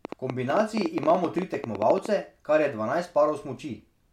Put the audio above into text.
V kombinaciji imamo tri tekmovalce, kar je dvanajst parov smuči.